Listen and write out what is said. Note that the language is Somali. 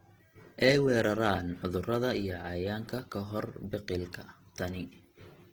ay weeraraan cudurrada iyo cayayaanka ka hor biqilka. Tani